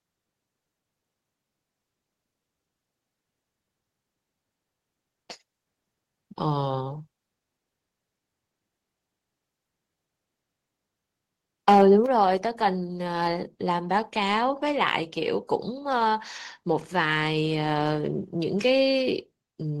ờ ờ đúng rồi, tớ cần ờ, làm báo cáo với lại kiểu cũng ờ, một vài ờ, những cái